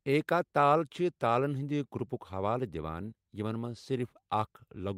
ایکا تال چھِ تالَن ہنٛدِ گروپُک حوالہٕ دِوان یِمَن منٛز صرف اکھَ